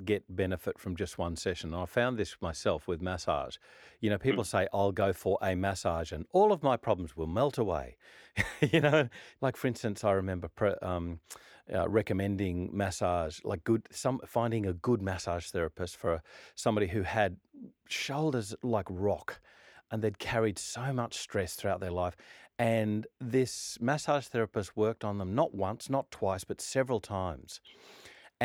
get benefit from just one session. And I found this myself with massage. You know, people mm. say, I'll go for a massage, and all of my problems will melt away. you know, like for instance, I remember pre- um, uh, recommending massage, like good, some finding a good massage therapist for somebody who had shoulders like rock and they'd carried so much stress throughout their life. And this massage therapist worked on them not once, not twice, but several times.